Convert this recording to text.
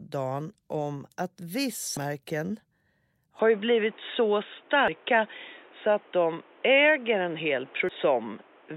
om att vissa varumärken har ju blivit så starka så att de äger en hel som